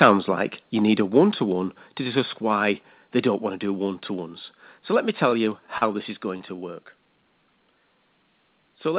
sounds like you need a one to one to discuss why they don't want to do one to ones. So, let me tell you how this is going to work. So,